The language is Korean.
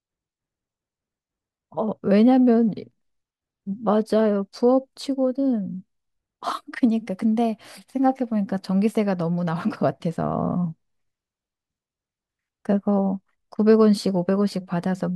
어, 왜냐면 맞아요. 부업 치고는 그니까 근데 생각해 보니까 전기세가 너무 나올 것 같아서 그거 900원씩 500원씩 받아서